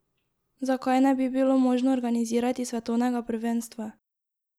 Zakaj ne bi bilo možno organizirati svetovnega prvenstva?